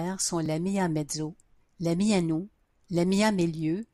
sont la Mia-mezo, la Mianou, la Mia-melieu,